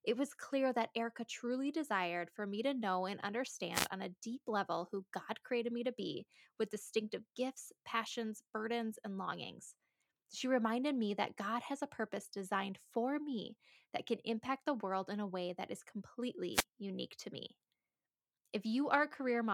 It was clear that Erica truly desired for me to know and understand on a deep level who God created me to be with distinctive gifts, passions, burdens, and longings. She reminded me that God has a purpose designed for me that can impact the world in a way that is completely unique to me. If you are a career